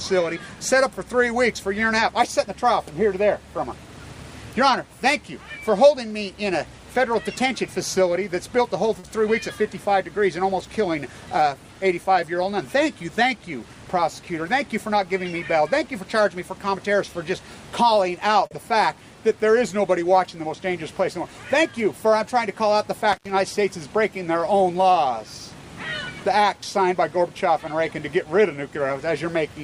facility, set up for three weeks for a year and a half. I sat in the trial from here to there from her. Your Honor, thank you for holding me in a federal detention facility that's built to hold for three weeks at 55 degrees and almost killing uh, 85-year-old nun. Thank you, thank you, prosecutor. Thank you for not giving me bail. Thank you for charging me for commentaries for just calling out the fact that there is nobody watching the most dangerous place in the world. Thank you for I'm trying to call out the fact United States is breaking their own laws the act signed by Gorbachev and Reagan to get rid of nuclear weapons as you're making